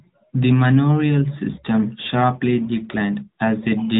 The manorial system sharply declined, as it